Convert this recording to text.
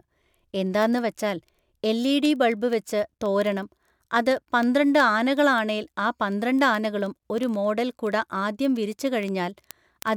എന്താന്ന് വച്ചാൽ LED bulb വച്ച് തോരണം. അത് പന്ത്രണ്ട് ആനകളാണേൽ ആ പന്ത്രണ്ട് ആനകളും ഒരു മോഡല്‍ കുട ആദ്യം വിരിച്ച് കഴിഞ്ഞാൽ